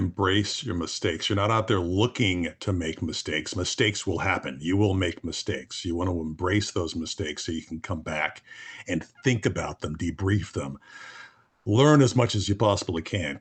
embrace your mistakes you're not out there looking to make mistakes mistakes will happen you will make mistakes you want to embrace those mistakes so you can come back and think about them debrief them learn as much as you possibly can